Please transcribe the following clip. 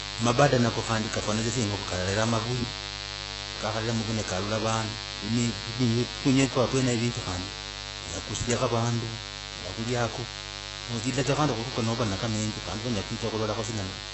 Mabada nako khandi kafwana dzya sye ingokho. Kalarera mavuyu kakhalera mavuyu ni kahalula avana, viminywi vinyinji khandi anyela khukusia vandu. Onyela kuliaku, no odzilila dza khandi khuruka nova nako amenji. Vandu vanyela khwitsakho kulola singane